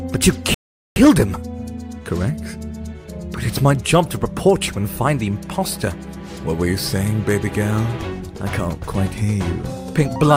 But you killed him! Correct? But it's my job to report you and find the imposter. What were you saying, baby girl? I can't quite hear you. Pink